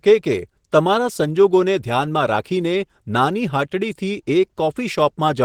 શકે કે, તમારા સંજોગોને ધ્યાનમાં રાખીને, નાની હાટડીથી એક કોફી શોપમાં